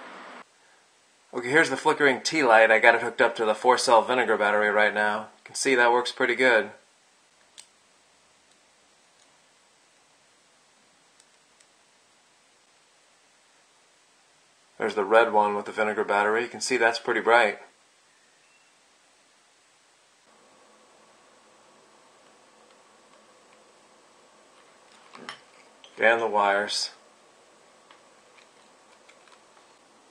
Okay, here's the flickering tea light. I got it hooked up to the 4-cell vinegar battery right now. You can see that works pretty good. There's the red one with the vinegar battery. You can see that's pretty bright. down the wires.